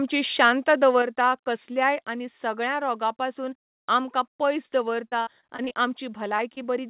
आमची शांत दवरता कसल्याय आनी सगळ्यां रोगा पासून आमकां पयस दवरता, आनी आमची भलायकी बरी